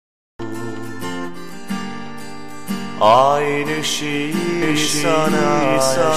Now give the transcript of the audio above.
Aynı şeyi sana